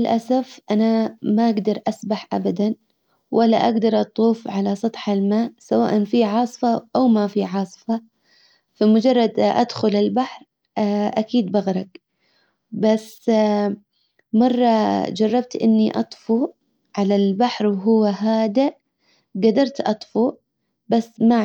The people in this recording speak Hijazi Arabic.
للاسف انا ما اقدر اسبح ابدا ولا اقدر اطوف على سطح الماء سواء في عاصفة او ما في عاصفة. فمجرد ادخل البحر اكيد بغرق. بس مرة جربت اني اطفو على البحر وهو هادئ جدرت اطفو بس ما